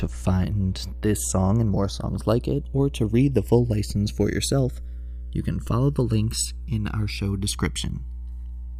To find this song and more songs like it, or to read the full license for yourself, you can follow the links in our show description.